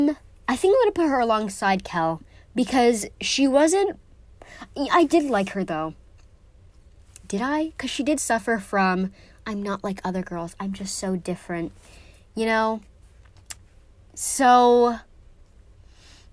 I think I'm gonna put her alongside Kell because she wasn't I did like her though. Did I? Because she did suffer from I'm not like other girls. I'm just so different. You know? So